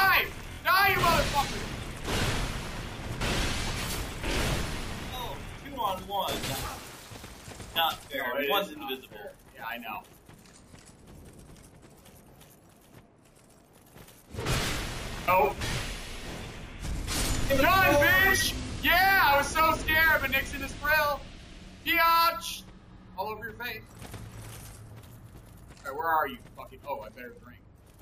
Die! Die, you motherfucker! on one. Not fair. No, One's invisible. Fair. Yeah, I know. Oh. Done, bitch! Yeah, I was so scared, but Nicksown is frill. Biatch! All over your face. Alright, where are you? Fucking, oh, I better drink.